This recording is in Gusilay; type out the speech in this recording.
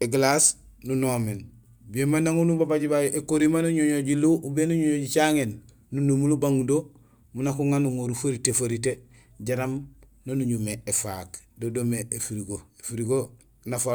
é glace nunoméén ou bien may nang nubabaj may ékori may nuñoñoow jiluw ou bien nuñoow jacaŋéén, nunomul ubang do min nak nuŋorul faritee feritee jaraam naan uñumé éfaak. Do doomé éfirgo, éfirgo nafahol